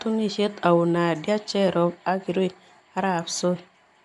katunisiet au nadia cherop ak kirui arap soy